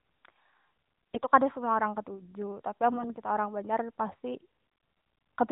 Itu kada semua orang ketuju, tapi amun kita orang banjar pasti